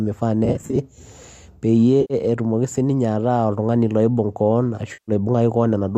mifaa neesi peyie etumiki sininye ataa oltung'ani loibung' keon ashu loibung'aki keon enaduo